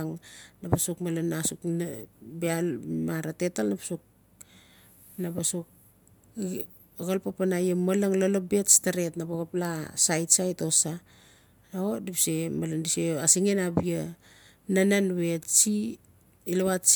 naba suk malen asuk bia mara tatal naba suk xol pan aia malang lolobet steret na ba xap la sait sait o sa o di ba se malen di se asingen abia nanen we tsi ilawa tsi